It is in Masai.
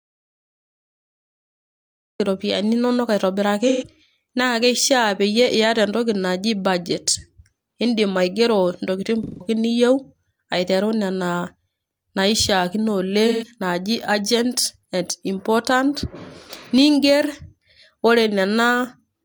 iropiyiani inonok aitobiraki, naa keishaa pee iyata entoki naji budget. idim aigero intokitin pookin niyieu, aiteru nena naishaakino oleng naji urgent important miger ore nena